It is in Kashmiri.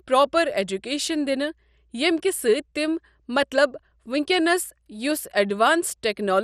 پرٛوپَر اٮ۪جکیشَن دِنہٕ ییٚمکہ سۭتۍ تِم مطلب وٕنکٮ۪نَس یُس اٮ۪ڈوانسٕڈ ٹیکنالوجی